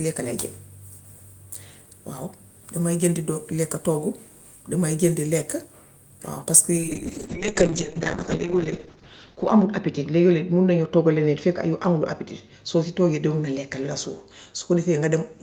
lekka la jëm waaw damay jënd lekka toggu, damay jënd lekk paska lekku njël daanaka léego-leeg, ku amul appétit léego-leeg mun nañoo togg leneen fekk yaw amuloo appétit, soo ci toogee doo mun a lekka lu la suur. Su ko defee nga dem